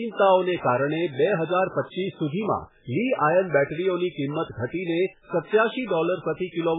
નવીનતાઓને કારણે બે હજાર પચ્ચીસ સુધીમાં લિ આયન બેટરીઓની કિંમત ઘટીને સત્યાશી ડૉલર પ્રતિ